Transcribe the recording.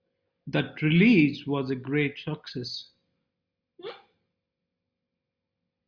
The release was a great success.